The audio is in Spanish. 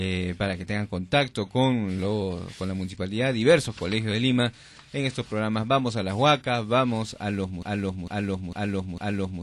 eh, para que tengan contacto con, con la municipalidad, diversos colegios de Lima. En estos programas vamos a las huacas, vamos a los cultura